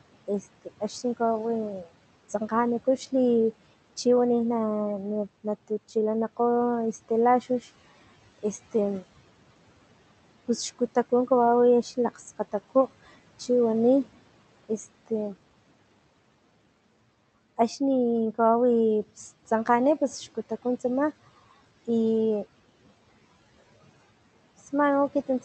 Esta axni kawau tsankganikuxli chiwani na natuchilanikgo esta laxux este pus xkutaku kawawaxni lakgskgataku chiwani este axni kawawi tsankgani pus xkutaku ntsamalh i pus man u ekit tu